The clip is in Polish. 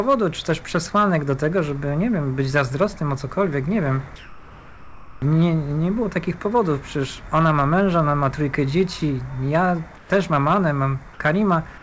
powodu, czy też przesłanek do tego, żeby, nie wiem, być zazdrosnym o cokolwiek, nie wiem nie, nie było takich powodów. Przecież ona ma męża, ona ma trójkę dzieci, ja też mam Anę, mam Karima.